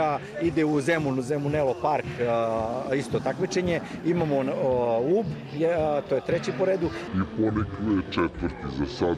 ide u Zemun, u Zemunelo park, isto takmičenje. Imamo UB, to je treći po redu, i ponekve četvrti za sad